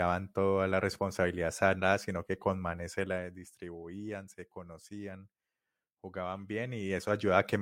tiraban toda la responsabilidad a sino que con Mané se la distribuían, se conocían, jugaban bien y eso ayuda a que